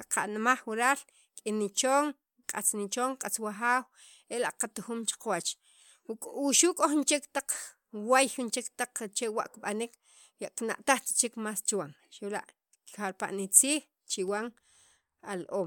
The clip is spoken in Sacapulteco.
qaqanmaj wural rik'in nichon q'atz nichon q'atz wajaaw ela' qatujun cha qawach o wuxu' k'o nik'yaj chek waay taq waa taq chwea' kib'anek kina'tajt chek más chuwan xu' la' jarpala' nitziij chiwan al- oom